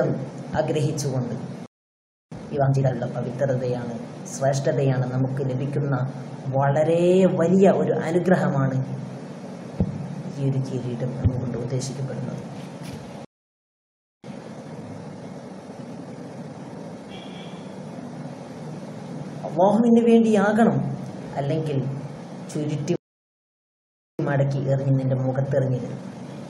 ആഗ്രഹിച്ചുകൊണ്ട് വിവാഹം ചെയ്താലുള്ള പവിത്രതയാണ് ശ്രേഷ്ഠതയാണ് നമുക്ക് ലഭിക്കുന്ന വളരെ വലിയ ഒരു അനുഗ്രഹമാണ് ഈ ഒരു കിരീടം എന്നുകൊണ്ട് ഉദ്ദേശിക്കപ്പെടുന്നത് അള്ളാഹുവിന് വേണ്ടിയാകണം അല്ലെങ്കിൽ ചുരുട്ടി മടക്കി എറിഞ്ഞ് നിൻ്റെ മുഖത്തെറിഞ്ഞ് തരും